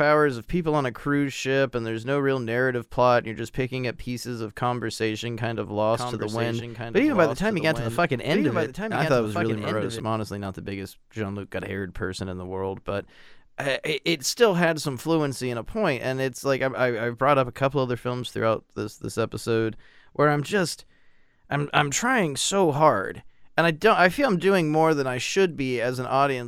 hours of people on a cruise ship and there's no real narrative plot and you're just picking up pieces of conversation kind of lost to the wind but even by the time you got to the fucking end of it i thought it was really morose i'm honestly not the biggest jean-luc godard person in the world but it still had some fluency and a point and it's like I, have brought up a couple other films throughout this this episode where i'm just i'm i'm trying so hard and I don't I feel I'm doing more than I should be as an audience